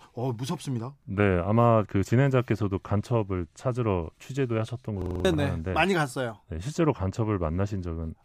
어, 무섭습니다. 네, 아마 그 진행자께서도 간첩을 찾으러 취재도 하셨던 걸로 기억하는데 많이 갔어요. 네, 실제로 간첩을 만나신 적은